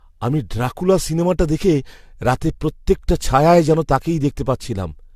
আমি 'ড্রাকুলা' সিনেমাটা দেখে রাতে প্রত্যেকটা ছায়ায় যেন তাকেই দেখতে পাচ্ছিলাম।